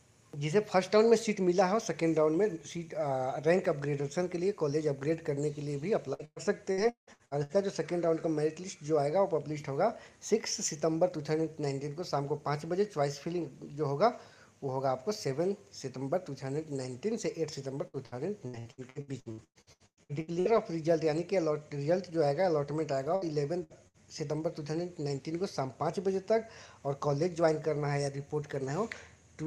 जिसे first round में seat मिला है सेकेंड राउंड में सीट रैंक अपग्रेडेशन के लिए कॉलेज अपग्रेड करने के लिए भी अप्लाई कर सकते हैं और इसका जो सेकेंड राउंड का मेरिट लिस्ट जो आएगा वो पब्लिश होगा सिक्स सितंबर नाइनटीन को शाम को पाँच बजे चॉइस फिलिंग जो होगा वो होगा आपको सेवन सितंबर टू थाउजेंड नाइनटीन से एट सितंबर टू थाउजेंड नाइनटीन के बीच में और डिक्लेयर ऑफ रिजल्ट यानी कि अलॉट रिजल्ट जो आएगा अलॉटमेंट आएगा और इलेवेंथ सितंबर टू थाउजेंड नाइनटीन को शाम पाँच बजे तक और कॉलेज ज्वाइन करना है या रिपोर्ट करना है